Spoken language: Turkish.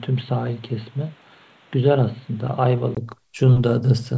tüm sahil kesimi. Güzel aslında. Ayvalık, Cunda Adası.